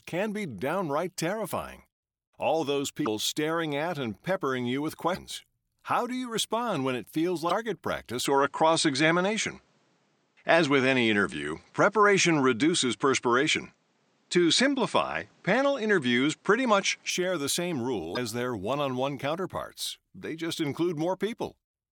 can be downright terrifying. All those people staring at and peppering you with questions. How do you respond when it feels like target practice or a cross examination? As with any interview, preparation reduces perspiration. To simplify, panel interviews pretty much share the same rules as their one on one counterparts. They just include more people.